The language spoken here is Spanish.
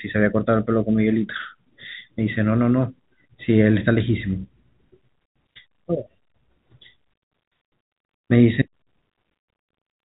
si se había cortado el pelo con Miguelito. Me dice, no, no, no, sí, él está lejísimo. Me dice,